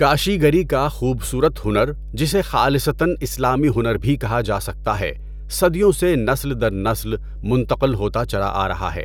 کاشی گری کا خوبصورت ہنر جسے خالصتًا اسلامی ہنر بھی کہا جا سکتا ہے صدیوں سے نسل در نسل منتقل ہوتا چلا آ رہا ہے۔